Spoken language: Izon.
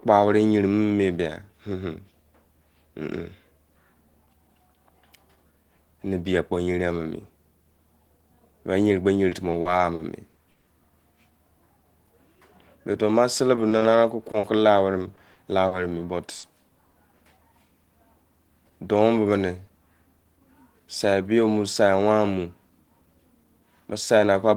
yanin ne bia hura, ba yerin timi owa, ba sele he nana kweremu,